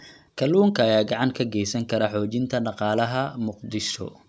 Kalluunka ayaa gacan ka geysan kara xoojinta dhaqaalaha Muqdisho